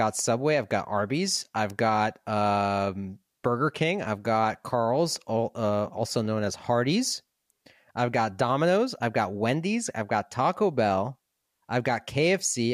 got Subway, I've got Arby's, I've got um, Burger King, I've got Carl's, uh, also known as Hardee's, I've got Domino's, I've got Wendy's, I've got Taco Bell, I've got KFC,